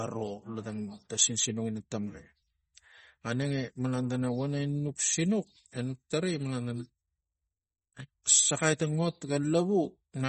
vo lo tang sinsinuk ina tamai aneng e malan tana voneng nuk sinuk enuk tarai malan tana saxai tang ot ga lavu